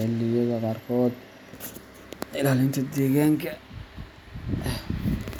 xilliyada qaarkood, ilaalinta deegaanka,